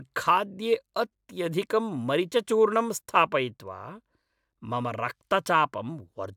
खाद्ये अत्यधिकं मरिचचूर्णं स्थापयित्वा मम रक्तचापं